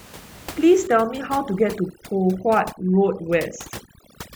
please tell me how to get to Poh Huat Road West